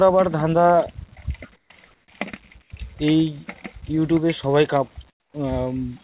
করাবার ধান্দা এই ইউটিউবে সবাই কাপ